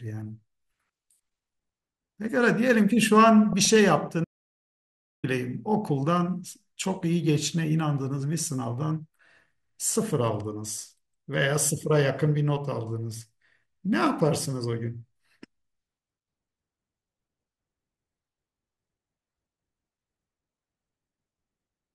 yani. Pekala diyelim ki şu an bir şey yaptınız. bileyim okuldan çok iyi geçine inandığınız bir sınavdan sıfır aldınız veya sıfıra yakın bir not aldınız. Ne yaparsınız o gün?